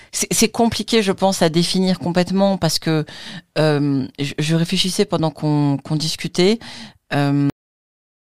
C'est compliqué, je pense, à définir complètement parce que euh, je, réfléchissais pendant qu'on discutait. Euh,